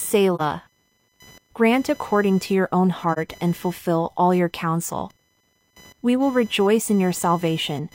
Selah. Grant according to your own heart and fulfill all your counsel. We will rejoice in your salvation,